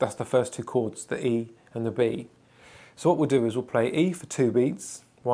That's the first two chords, the E and the B. So what we'll do is we'll play E for two beats, one